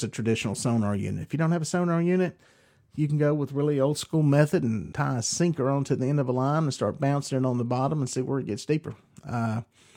a traditional sonar unit. If you don't have a sonar unit, you can go with really old school method and tie a sinker onto the end of a line and start bouncing it on the bottom and see where it gets deeper. Uh,